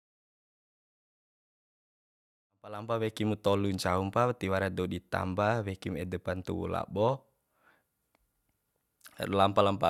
kalaki lampa lampa weki mu tolu ncaumpa wati wara dou di tamba wekim eda pa ntuwu labo lampa lampa